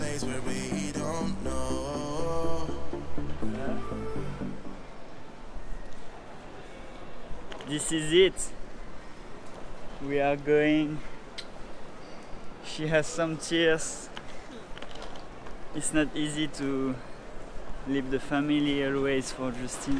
place where we don't know. This is it. We are going. She has some tears. It's not easy to leave the family always for Justyna.